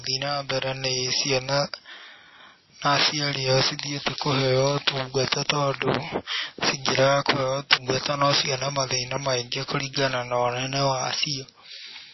na mbere nĩ cĩana na aciari ao cithiĩte kũheo ũtungata, tondũ cingĩrega kũheo ũtungata no cione mathĩna maingĩ kũringana na ũnene wacio.